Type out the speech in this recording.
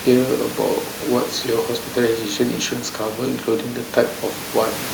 clear about what's your hospitalization insurance covers including the type of what